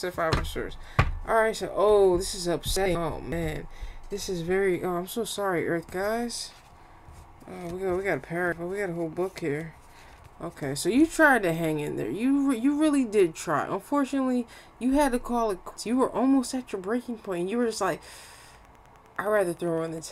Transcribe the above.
said Five of Swords. All right, so oh, this is upsetting. Oh man, this is very... Oh, I'm so sorry, Earth guys. Oh, we got we got a paragraph, but we got a whole book here. Okay, so you tried to hang in there. You re you really did try. Unfortunately, you had to call it You were almost at your breaking point. You were just like, I'd rather throw in the